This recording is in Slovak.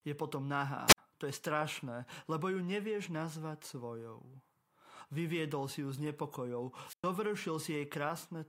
Je potom nahá, to je strašné, lebo ju nevieš nazvať svojou. Vyviedol si ju z nepokojov, dovršil si jej krásne